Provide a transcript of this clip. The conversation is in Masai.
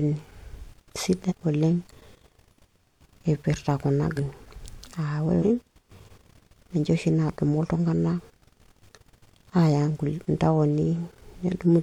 kumok oleng ipirta kuna ,naa ore garin ninche oshi nadumu ltunganak aya kulie taoni nedumu